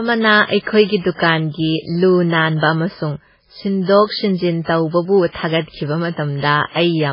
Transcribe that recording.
ꯑꯃꯅ ꯑꯩꯈꯣꯏꯒꯤ ꯗꯨꯀꯥꯟꯒꯤ ꯂꯨ ꯅꯥꯟꯕ ꯑꯃꯁꯨꯡ ꯁꯤꯟꯗꯣꯛ ꯁꯤꯟꯖꯤꯟ ꯇꯧꯕꯕꯨ ꯊꯥꯒꯠꯈꯤꯕ ꯃꯇꯝꯗ ꯑꯩ